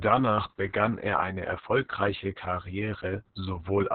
Danach begann er eine erfolgreiche Karriere, sowohl